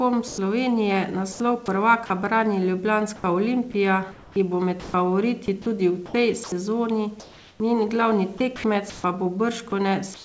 Slovenije naslov prvaka brani ljubljanska Olimpija, ki bo med favoriti tudi v tej sezoni, njen glavni tekmec pa bo bržkone